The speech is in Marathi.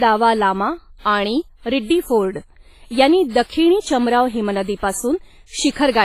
दावा लामा आणि रिड्डीफोर्ड यांनी दखिणी चमराव हिमनदीपासून शिखर